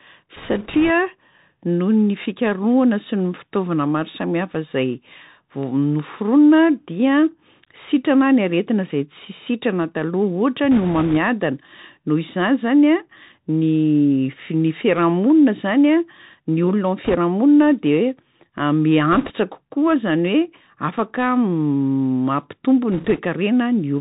satria nohon'ny fikarohana sy ny fitaovana maro samihafa zay vo- noforonina dia sitrana ny aretina zay tsy sitrana taloha ohatra ny homamiadana, noho izany zany a ny f- ny fiarahamonina zany a, ny olona ao am'fiarahamonina de miha-antitra kokoa zany hoe afaka mampitombo ny toe-karena ny